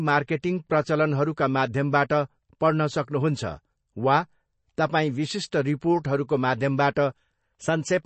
marketing प्रचलनहरूका माध्यमबाट पढ्न सक्नुहुन्छ, वा तपाईँ विशिष्ट रिपोर्टहरूको माध्यमबाट संक्षेपमा